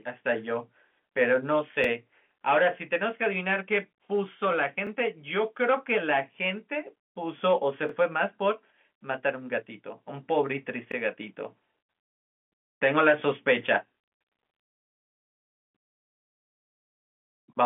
hasta yo, pero no sé. Ahora, si tenemos que adivinar qué puso la gente, yo creo que la gente puso o se fue más por matar un gatito, un pobre y triste gatito. Tengo la sospecha.